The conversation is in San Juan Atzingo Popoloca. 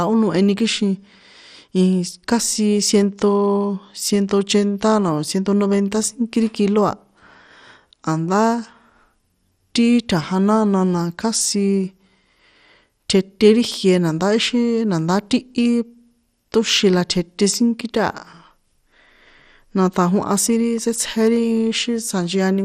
ó noheni kixin i kasi cientooo ciento ochenta o ciento novente sínki ri kilo a, a̱ndă ri tja̱ja náná na casi tjete ri jie nandá ixi na̱ndá tíhi ṭóxi la tjete sínki taha, na tjanjonha sin ri ixi tsjétsje ri ixi tsjanchiani